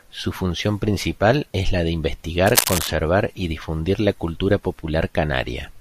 Su función principal es la de investigar, conservar y difundir la cultura popular canaria.